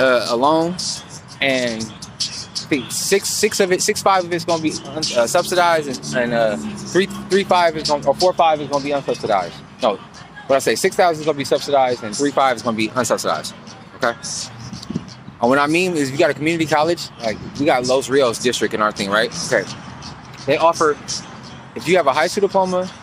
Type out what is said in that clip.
uh, a loan, and I think six six of it, six five of it's gonna be uh, subsidized, and, and uh, three three five is gonna, or four five is gonna be unsubsidized. No, what I say, six thousand is gonna be subsidized, and three five is gonna be unsubsidized. Okay. And what I mean is, we got a community college, like we got Los Rios district in our thing, right? Okay. They offer, if you have a high school diploma